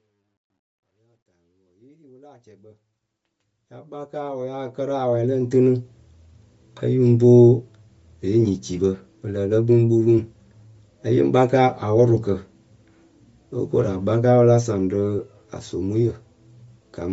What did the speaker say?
wɨ lo ku wǝ́ yáa taalɨ wɔɔ, yée ri wɨla acɛkpǝ Ya kpata awɛ ya kɨra awɛ lǝ ŋ tɨnɨ.,Ǝ yɨ ŋ pwoo lě enyicipǝ pɨ lǝ lǝ kpuŋkpuruŋ ǝ yɨ ŋ kpaka awʊrʊkǝ Yo koru akpaka wɨ la saŋ asomuyǝ wɨ kamɨ